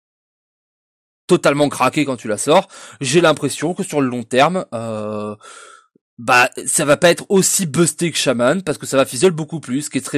qui est, et je suis d'accord, totalement craqué quand tu la sors. J'ai l'impression que sur le long terme, euh, bah ça va pas être aussi busté que Shaman parce que ça va fizzle beaucoup plus. Ce qui est très